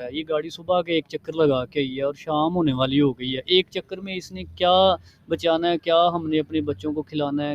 है ये गाड़ी सुबह के एक चक्कर लगा के आई है और शाम होने वाली हो गई है एक चक्कर में इसने क्या बचाना है क्या हमने अपने बच्चों को खिलाना है